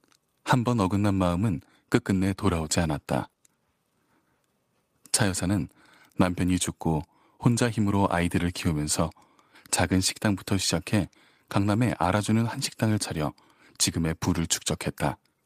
한 번 어긋난 마음은 끝끝내 돌아오지 않았다. 차 여사는 남편이 죽고 혼자 힘으로 아이들을 키우면서 작은 식당부터 시작해 강남에 알아주는 한식당을 차려 지금의 부를 축적했다.